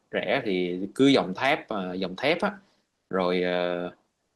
rẻ thì cứ dòng thép à, dòng thép á rồi ờ,